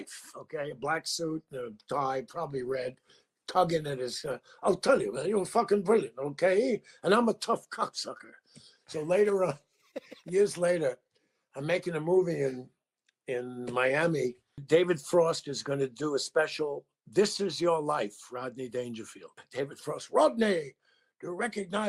life. Okay, a black suit, a tie, probably red, tugging at his. Uh, I'll tell you, man, you were fucking brilliant. Okay, and I'm a tough cocksucker. So later on, years later, I'm making a movie in in Miami, David Frost is going to do a special, This Is Your Life, Rodney Dangerfield. David Frost, Rodney, do you recognize